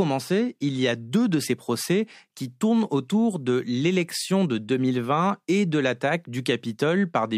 commencer, il y a deux de ces procès qui tournent autour de l'élection de 2020 et de l'attaque du Capitole par des